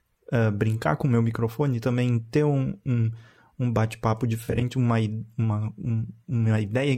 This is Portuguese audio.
eh, brincar com o meu microfone e também ter um, um, um bate-papo diferente, uma, uma, um, uma ideia